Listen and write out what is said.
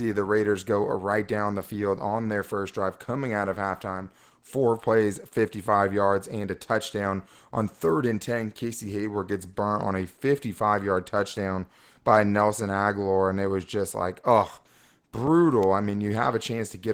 the Raiders go right down the field on their first drive coming out of halftime four plays, 55 yards, and a touchdown. On third and 10, Casey Hayward gets burnt on a 55 yard touchdown by Nelson Agholor, and it was just like, ugh, brutal. I mean, you have a chance to get